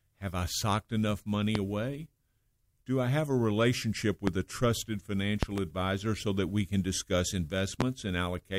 Have I socked enough money away? Do I have a relationship with a trusted financial advisor so that we can discuss investments and allocations?